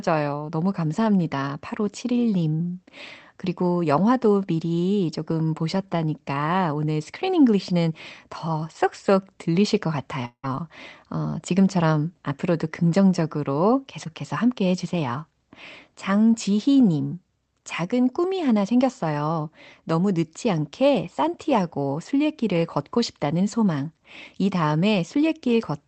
느껴져요. 너무 감사합니다. 8571님. 그리고 영화도 미리 조금 보셨다니까 오늘 스크린 잉글리시는 더 쏙쏙 들리실 것 같아요. 어, 지금처럼 앞으로도 긍정적으로 계속해서 함께 해주세요. 장지희님. 작은 꿈이 하나 생겼어요. 너무 늦지 않게 산티아고 순례길을 걷고 싶다는 소망. 이 다음에 순례길